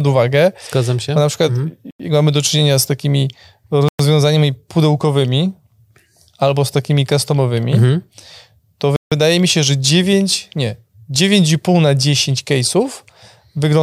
uwagę. Zgadzam się. A na przykład mhm. mamy do czynienia z takimi rozwiązaniami pudełkowymi albo z takimi customowymi, mhm. to wydaje mi się, że 9, nie, 9,5 na 10 case'ów wygląda